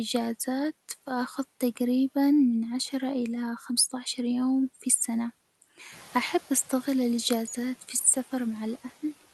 للإجازات فأخذ تقريبًا من عشرة إلى خمسة عشر يوم في السنة، أحب أستغل الإجازات في السفر مع الأهل